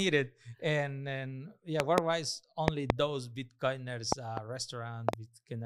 needed and and yeah worldwide only those bitcoiners uh, restaurant bitcoiner